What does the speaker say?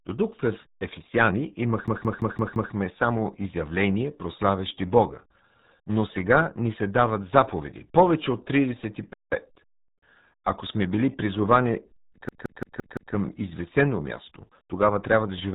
До тук в Ефисяни имахме само изявление, прославящи Бога. Но сега ни се дават заповеди, повече от 35. Ако сме били призовани към извесено място, тогава трябва да живеем